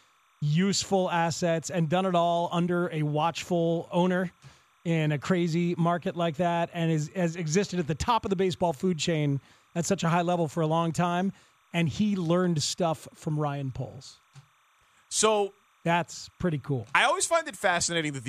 useful assets and done it all under a watchful owner in a crazy market like that and is, has existed at the top of the baseball food chain at such a high level for a long time and he learned stuff from Ryan Poles. So that's pretty cool. I always find it fascinating that